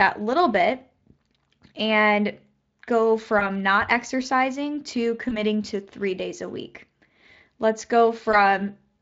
that little bit and go from not exercising to committing to three days a week. Let's go from